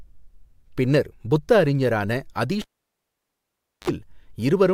பின்னர் புத்த அறிஞரான அதீஷா இருவரும்